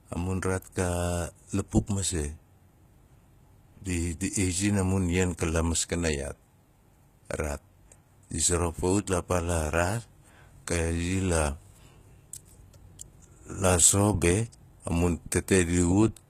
a mun raat ka lapuk masei. Di i rasin a mun ian ka la maskanan yaat a raat. Di sarak fa ut ka paa la raat, ka izi la, la so be, a mun tete di ut